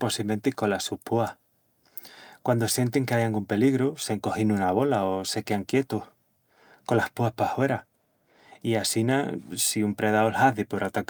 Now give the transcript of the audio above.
possimenti colas sus púas. Quandu sientin que ai angún peligru, s'encogin nuna bola o se quean quietus, colas púas pahuera. I assina, si un predaol hazi por